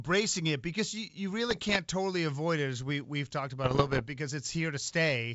embracing it because you, you really can't totally avoid it as we we've talked about a little bit because it's here to stay